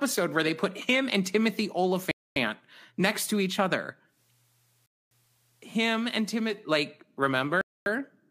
episode where they put him and Timothy Olyphant next to each other. Him and Timothy like remember